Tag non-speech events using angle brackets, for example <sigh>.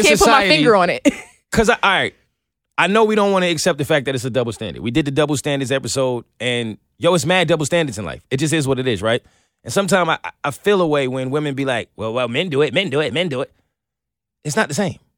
society, put my finger on it. <laughs> Cause I, all right, I know we don't want to accept the fact that it's a double standard. We did the double standards episode, and yo, it's mad double standards in life. It just is what it is, right? And sometimes I, I feel away when women be like, well, well, men do it, men do it, men do it. It's not the same.